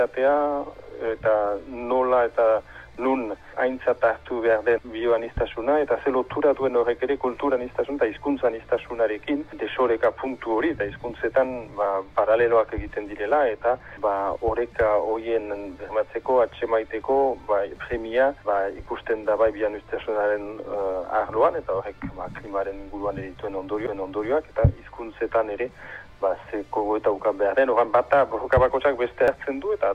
eta nola eta nun aintzat hartu behar den bioanistasuna eta ze lotura duen horrek ere kulturanistasun eta hizkuntzanistasunarekin desoreka puntu hori eta hizkuntzetan ba, paraleloak egiten direla eta ba, oreka hoien bermatzeko atxemaiteko ba, premia ba, ikusten da bai bioanistasunaren uh, arloan eta horrek ba, klimaren inguruan erituen ondorioak eta hizkuntzetan ere ba, kogo eta ukan behar den, oran bata borroka bakotxak bestea indartzen du eta